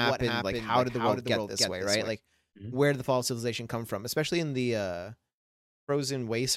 what happened, like how did the world get this way, right? Like mm-hmm. where did the fall of civilization come from? Especially in the uh Frozen Waste